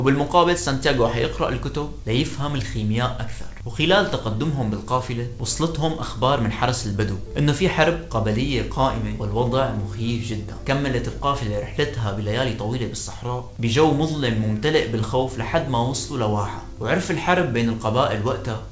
وبالمقابل سانتياغو حيقرأ الكتب ليفهم الخيمياء أكثر وخلال تقدمهم بالقافلة وصلتهم أخبار من حرس البدو أنه في حرب قبلية قائمة والوضع مخيف جدا كملت القافلة رحلتها بليالي طويلة بالصحراء بجو مظلم ممتلئ بالخوف لحد ما وصلوا لواحة وعرف الحرب بين القبائل وقتها